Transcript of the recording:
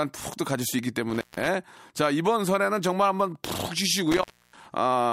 푹도 가질 수 있기 때문에 자 이번 설에는 정말 한번 푹 쉬시고요 아,